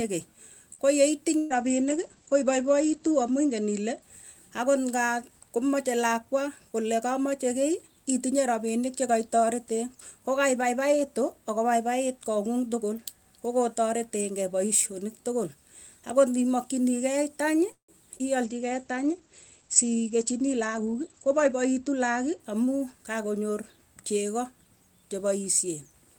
kiy koyeitinye rabinik koibaibaitu amuu ingen ile akot ngaa komeche lakwa kole kameche kiy itinye rabinik chekaitareten, koo kaibaibaitu ako baibait kong'ung tukul kokotareten ngee baishonik tukul, agot ngimakchinikei tany siikechini lakuuk kobaibaitu laak amuu kakonyor chego chepaishen.